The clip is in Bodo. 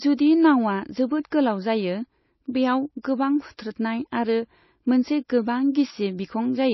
जुदि नाउआ जोबोद गोलाव जायो, बेयाव गोबां हुथ्रोदनाय आरो मोनसे गोबां गिसि बिखं जायो।